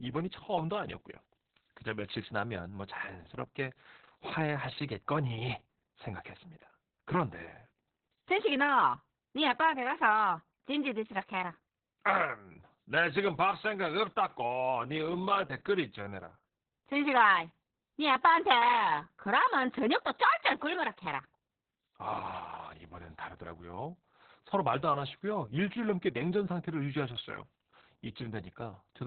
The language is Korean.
이번이 처음도 아니었고요. 그저 며칠 지나면 뭐 자연스럽게 화해하시겠거니 생각했습니다. 그런데 진식이 너, 네 아빠한테 가서 진지 드시라 해라. 음, 내 지금 밥 생각 없다고 네 엄마한테 그리 전해라. 진식아, 네 아빠한테 그러면 저녁도 쩔쩔 굶으라 해라. 아, 이번엔 다르더라고요. 서로 말도 안 하시고요. 일주일 넘게 냉전 상태를 유지하셨어요. 이쯤 되니까 저도